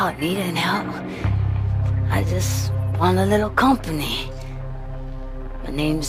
needing help. I just on a little company. My name's